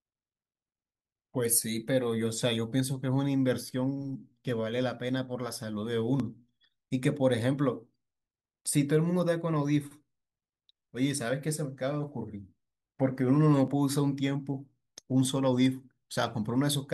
pues sí, pero yo, o sea, yo pienso que es una inversión que vale la pena por la salud de uno. Y que, por ejemplo, si todo el mundo da con Audif, oye, ¿sabes qué se me acaba de ocurrir? Porque uno no puede usar un tiempo un solo Audif. O sea, compró uno de esos